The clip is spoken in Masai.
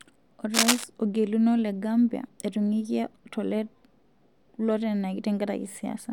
Orais ogeluno le Gambia etunguikia lotenaki tenkaraki siasa.